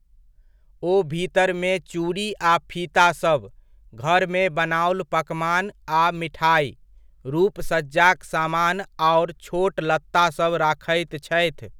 ओ भीतरमे चूड़ी आ फीता सभ, घरमे बनाओल पकमान आ मिठाइ, रूप सज्जाक सामान आओर छोट लत्तासभ राखैत छथि।